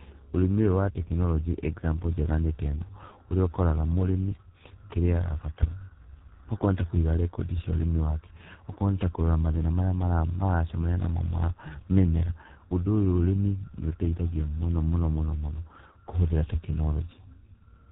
Ũrĩmi ũyũ wa tekinoronjĩ example njega nĩ ta ĩno ĩrĩa ũkoraga mũrĩmi kĩrĩa abatara okorwo nĩ ta kũiga rekondi cia ũrĩmi wake, okorwo nĩ ta kũrora mathĩna marĩa maracemania namo ma mĩmera, ũndũ ũyũ ũrĩmi nĩ ũteithagia mũno mũno mũno kũhũthĩra tekinoronjĩ.